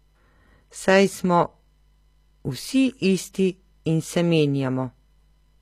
Saj smo vsi isti in se menjamo.